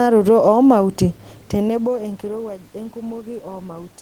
emanaroto oo mauti tenebo enkirowuaj enkumoki oo mauti.